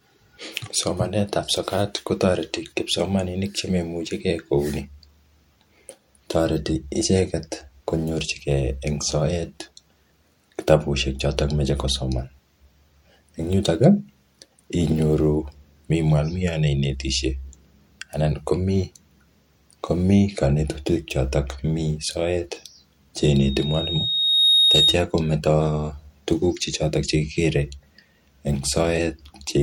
Somanet ap sokat, kotoreti kipsomaninik che memuchikei kouni. Toreti icheket konyorchikei eng soet kitabusiek chotok meche kosoman. Eng yutok, inyoru mi mwalimuiot ne inetisie, anan ko mii-ko mii kanetutik chotok mii soet che ineti mwalimu, tatya kometo tuguk che chotok che kigere eng soet, che